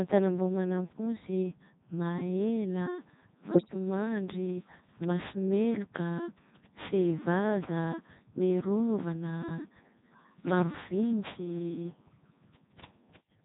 Antanambao manampontsy, mahela, vatomandry. masomeloka, sevaza, nerovana, marovintsy,